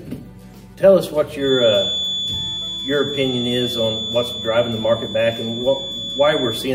tell us what your uh, your opinion is on what's driving the market back and what why we're seeing